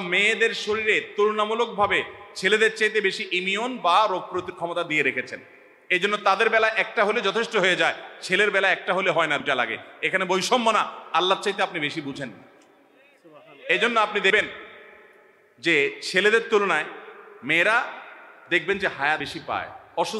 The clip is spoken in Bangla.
মেয়েদের শরীরে তুলনামূলকভাবে ছেলেদের চাইতে বেশি ইমিউন বা রোগ প্রতিরোধ ক্ষমতা দিয়ে রেখেছেন এই জন্য তাদের বেলা একটা হলে যথেষ্ট হয়ে যায় ছেলের বেলা একটা হলে হয় না দুইটা লাগে এখানে বৈষম্য না আল্লাহর চাইতে আপনি বেশি বুঝেন এই জন্য আপনি দেখবেন যে ছেলেদের তুলনায় মেয়েরা দেখবেন যে হায়াত বেশি পায়